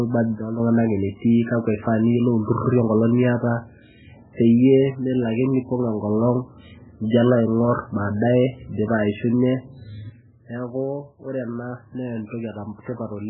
birthday oltung'anak enetii, kakwa eifaa niyiolou ilturrurri engolong' niyata, peyie melo ake nipok engolong' Nijo alo aing'orr baadae eidipa aishunye, neeku ore ena naa entoki etipat